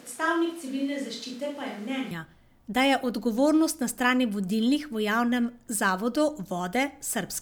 Predstavnik civilne zaščite pa je mnenja, da je odgovornost na strani vodilnih v javnem zavodu Vode srpske.